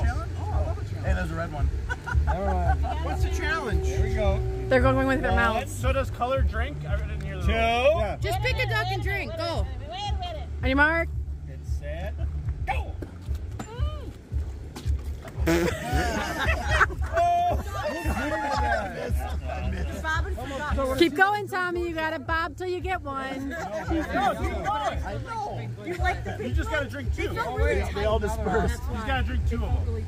has a red one. Never What's the challenge? Here we go. They're going with their mouths. So does color drink? I didn't hear that. Two. Yeah. Just pick a duck and drink. Go. On your mark. Get set. Go. Keep going, Tommy. You got to bob till you get one. No. You like the You just got to drink two. They, really they all dispersed. You just got to drink two of them.